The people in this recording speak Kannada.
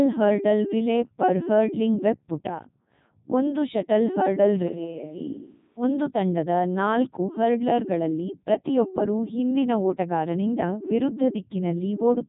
hurdle relay per hurdling web ಪುಟ: ಒಂದು ಶಟಲ್ ಹರ್ಡಲ್ ರಿಲೇಯಲ್ಲಿ, ಒಂದು ತಂಡದ ನಾಲ್ಕು ಹರ್ಡ್ಲರ್‌ಗಳಲ್ಲಿ ಪ್ರತಿಯೊಬ್ಬರೂ ಹಿಂದಿನ ಓಟಗಾರನಿಂದ ವಿರುದ್ಧ ದಿಕ್ಕಿನಲ್ಲಿ